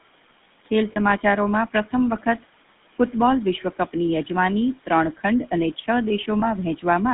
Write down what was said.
ખેલ સમાચારોમાં પ્રથમ વખત ફૂટબોલ વિશ્વકપની યજમાની ત્રણ ખંડ અને છ દેશોમાં વહેંચવામાં